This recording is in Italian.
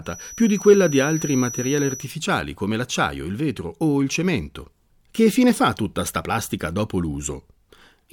più di quella di altri materiali artificiali come l'acciaio, il vetro o il cemento. Che fine fa tutta sta plastica dopo l'uso?